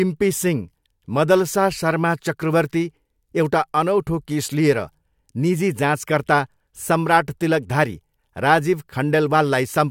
डिम्पी सिंह, मदलसा शर्मा चक्रवर्ती, एउटा अनौठो केस लिएर निजी जाँचकर्ता सम्राट तिलकधारी, राजीव खन्डेलवाललाई